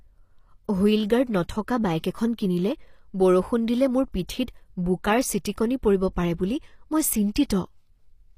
Wheel guard নথকা bike এখন কিনিলে বৰষুণ দিলে মোৰ পিঠিত বোকাৰ ছিটিকনি পৰিব পাৰে বুলি মই চিন্তিত।